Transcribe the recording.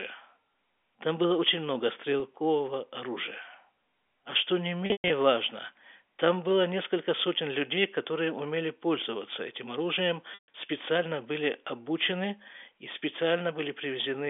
Там было очень много стрелкового оружия. А что не менее важно – там было несколько сотен людей, которые умели пользоваться этим оружием, специально были обучены и специально были привезены